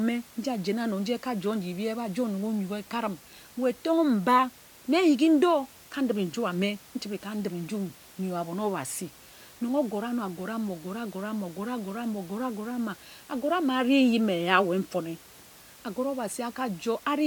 omé nji ajene anó nji ēka joe nji îbi eba joe n̄un̄ onyuk eka rim. Weh nton̄ m mba mme nyiki ndō ka ndip-i-nju ame nchibe ka ndip-i-nju ńyi abon obhasi. Nnon ogȯra anó agȯre áma eri eyim éya ye nfone. Agore obhasi ari